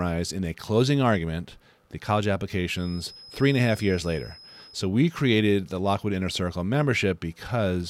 in a closing argument, the college applications, three and a half years later. So we created the Lockwood Inner Circle membership because